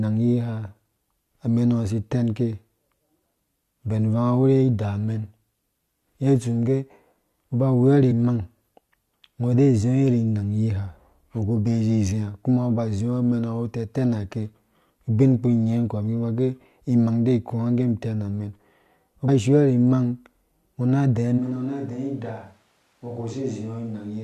inang iyi ha amɛnhango si itenke ben ivang awuri idamen, ngge itsu umum ngge ungo uba uweɔri imang ungo udee uziɔ iri inang iyi ha ungo uku ubee izizia kuma ungo uku ubee amenango ewu tetenake ubin kpu nying kɔ migor ge imang idee ikuwangge umum itɛn amɛn ungo ba ushiɔri imang ungo na dɛɛ amɛɛna ngo na dɛɛ ida ungo uku si izi inang